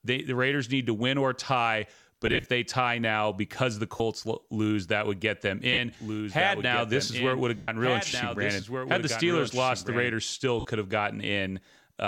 they, the Raiders need to win or tie, but if they tie now because the Colts lo- lose, that would get them in had now, this is where it would have gotten real interesting, Brandon. Had the Steelers lost, the Raiders still could have gotten in